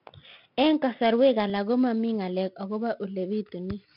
Eng' kasarwek alak ko mami ng'alek akopo ole pitunee